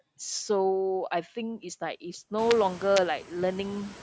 so I think it's like it's no longer like learning